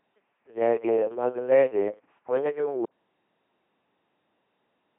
Ndege mag ndege konyo jowuoth